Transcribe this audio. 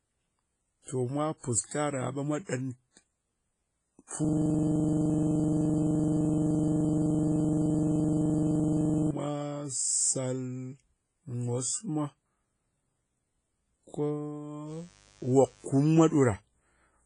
To mwa pus tar ɗa mwa ɗel pus mwa sal mos mwa ko wap kum mwa ɗoɗa